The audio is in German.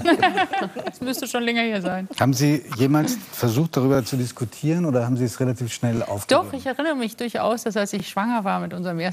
das müsste schon länger hier sein. Haben Sie jemals versucht, darüber zu diskutieren oder haben Sie es relativ schnell aufgegeben? Doch, ich erinnere mich durchaus, dass als ich schwanger war mit unserem